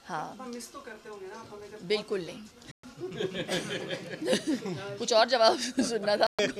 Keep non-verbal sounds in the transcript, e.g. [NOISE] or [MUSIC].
हाँ तो करते होंगे ना बिल्कुल नहीं [LAUGHS] कुछ और जवाब सुनना था